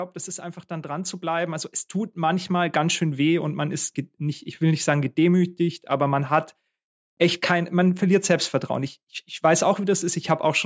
glaube, das ist einfach dann dran zu bleiben. Also es tut manchmal ganz schön weh und man ist nicht, ich will nicht sagen gedemütigt, aber man hat echt kein, man verliert Selbstvertrauen. Ich, ich weiß auch, wie das ist. Ich habe auch